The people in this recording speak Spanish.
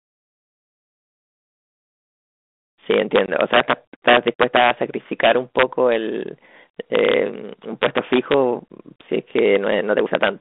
Sí, entiendo. O sea, estás, estás dispuesta a sacrificar un poco el, em, un puesto fijo si es que no es- no te gusta tanto.